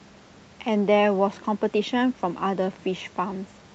and there was competition from other fish farms